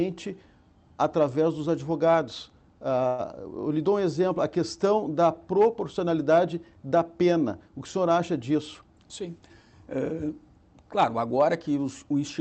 através dos advogados. Ah, eu lhe dou um exemplo, a questão da proporcionalidade da pena. O que o senhor acha disso? Sim. É, claro, agora que os, o